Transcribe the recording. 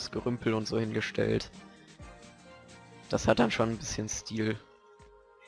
Gerümpel und so hingestellt. Das hat dann schon ein bisschen Stil.